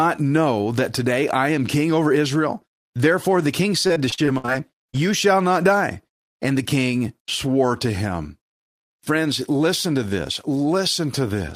not know that today I am king over Israel? Therefore the king said to Shimei, You shall not die. And the king swore to him. Friends, listen to this. Listen to this.